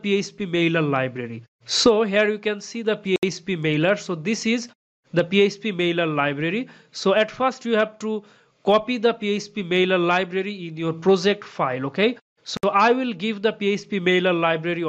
php mailer library so here you can see the php mailer so this is the php mailer library so at first you have to copy the php mailer library in your project file okay so I will give the PHP mailer library